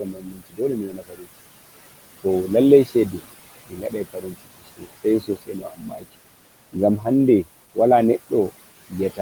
minanan farinciki to lallai shede kawai shi mingadai farinciki osai no a hammaki gam ande wala neddo gi'ata